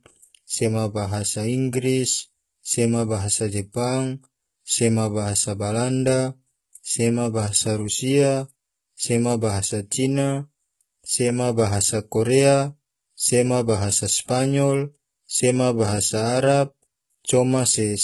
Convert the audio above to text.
sema bahasa inggris, sema, bahasa jepang, sema bahasa balanda, sema bahasa rusia, sema bahasa cina, sema bahasa korea. sema bahasa spanyol sema bahasa arab coma se